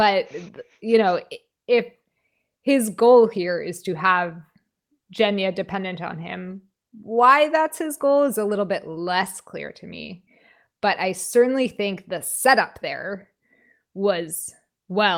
but you know, if his goal here is to have Jenya dependent on him. Why that's his goal is a little bit less clear to me, but I certainly think the setup there was